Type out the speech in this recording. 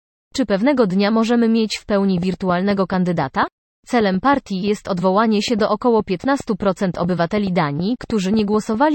Czy pewnego dnia możemy mieć w pełni wirtualnego kandydata? Celem partii jest odwołanie się do około 15% obywateli Danii, którzy nie głosowali